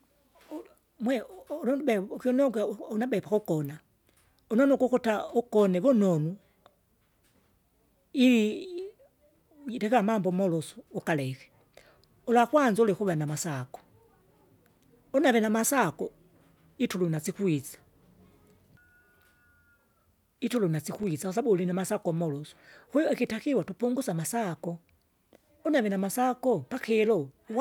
uu- mwe- uulu- ndibe ukinongya unabepo kukona, unono ukukuta ugone vunonu, uitika molosu ukaleke, ulwakwanza ule ukuva namasako, une alinamasako itulo nasikwisa, itulu nasikwisa kwasabau ulinamasako malosu, kwahiyo ikitakiwa tupungusye amasaako, uneve namasako pakilo,